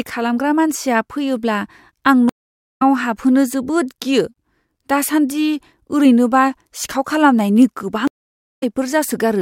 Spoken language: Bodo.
खालामग्रा मानसिया फैयोब्ला आं सिङाव हाबहोनो जोबोद गियो। दासान्दि ओरैनोबा सिखाव खालामनायनि गोबां जाथायफोर जासोगारो।